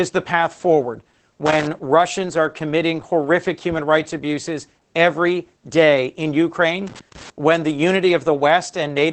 the path forward when Russians are committing horrific human rights abuses every day in Ukraine, when the unity of the West and NATO